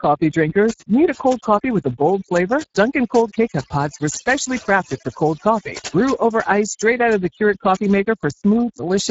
coffee drinkers. Need a cold coffee with a bold flavor? Dunkin' Cold K-Cup pods were specially crafted for cold coffee. Brew over ice straight out of the Keurig coffee maker for smooth, delicious